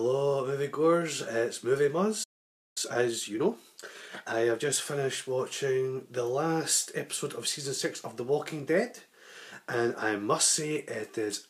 Hello, moviegoers, it's Movie Muzz, as you know. I have just finished watching the last episode of season 6 of The Walking Dead, and I must say it is